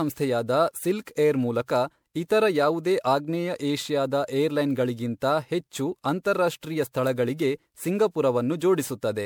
ಅಂಗಸಂಸ್ಥೆಯಾದ SilkAir ಮೂಲಕ ಇತರ ಯಾವುದೇ ಆಗ್ನೇಯ ಏಶಿಯಾದ ಏರ್ಲೈನ್ ಗಳಿಗಿಂತ ಹೆಚ್ಚು ಅಂತಾರಾಷ್ಟ್ರೀಯ ಸ್ಥಳಗಳಿಗೆ ಸಿಂಗಪುರವನ್ನು ಜೋಡಿಸುತ್ತದೆ.